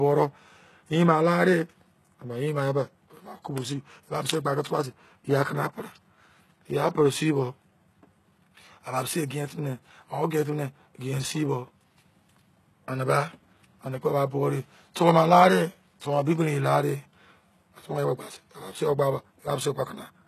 boro ereni ba lade ye iba yemi na ba kobo sin ba mise bra ke tuwa sin ya kana pre pre sin bo a ba mise ye ge timi ne mien sin bo ane ba bo de tobo ma lade tuwa bin lade mise yo gba sin eba mise yo gba sin